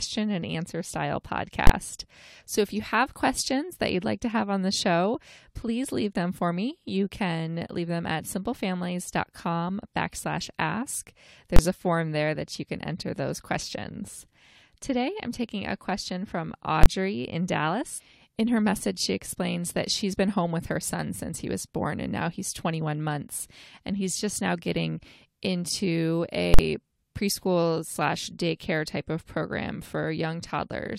question and answer style podcast. So if you have questions that you'd like to have on the show, please leave them for me. You can leave them at simplefamilies.com backslash ask. There's a form there that you can enter those questions. Today, I'm taking a question from Audrey in Dallas. In her message, she explains that she's been home with her son since he was born, and now he's 21 months, and he's just now getting into a preschool slash daycare type of program for young toddlers.